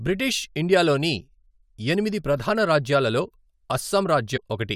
British India లోని ఎనిమిది ప్రధాన రాజ్యాలలో అస్సాం రాజ్యం ఒకటి.